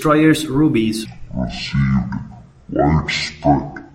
"Destroyer's Rubies" received widespread